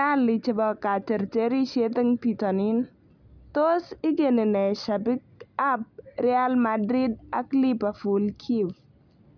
Fainali chebo kateterishiet eng bitonin: tos igeni ne shabik ab Real Madrid ak Liverpool Kiev?